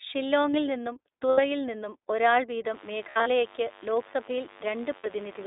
ഷില്ലോങ്ങിൽ നിന്നും തുറയിൽ നിന്നും ഒരാൾ വീതം മേഘാലയയ്ക്ക് ലോക്‌സഭയിൽ രണ്ട് പ്രതിനിധികളുണ്ട്.